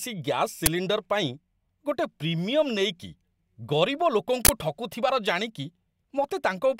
gas cylinder ପାଇଁ ଗୋଟେ premium ନେଇକି ଗରିବ ଲୋକଙ୍କୁ ଠକୁଥିବାର ଜାଣିକି ମତେ ତାଙ୍କ